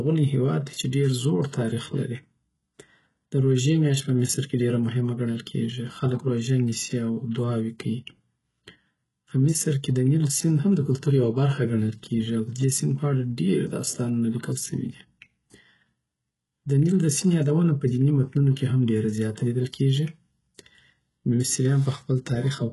لرغونی هیواد دی چی ډېر زوړ تاریخ لری د روژی میاشت په مصر کی ډېره مهمه ګڼل کیږی، خلک روژه نیسی او دعاوی کوی په مصر کی د نیل سیند هم د کلتور برخه ګڼل کیږی او ددی سیند په اړه ډیر داستانونه لیکل سوی دی دنیل د سیند یادونه په دینی متنونو کی هم ډیر زیاته لیدل کیړی مصرایان په خپل تاریخ او